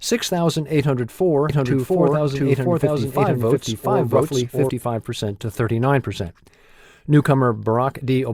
6,804 to 4,855 votes, or roughly 55% to 39%. Newcomer Barack D.